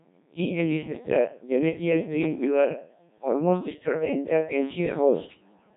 He and his sister, Jamethiel Dream Weaver, almost destroyed the entire Kencyr host.